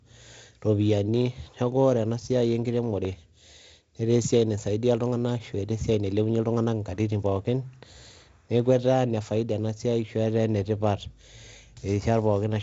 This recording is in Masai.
iropiani. Neeku ore ena siai enkiremore netaa esiai naisaidia iltung'anak ashu etaa esiai nailepunye iltung'anak nkatitin pookin, neeku etaa ene faida ena siai ashu etaa ene tipat irishat pookin